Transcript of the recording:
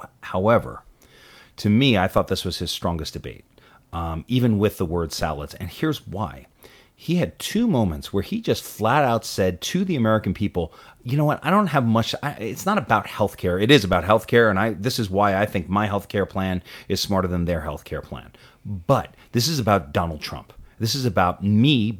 However, to me, I thought this was his strongest debate, um, even with the word salads. And here's why: he had two moments where he just flat out said to the American people, you know what, I don't have much. I, it's not about healthcare. It is about healthcare. And I, this is why I think my healthcare plan is smarter than their healthcare plan. But this is about Donald Trump. This is about me